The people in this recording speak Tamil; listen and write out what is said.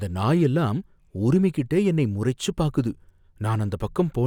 நாயெல்லாம் உருமிகிட்டே என்னை முறைச்சு பாக்குது. நான் அந்த பக்கம்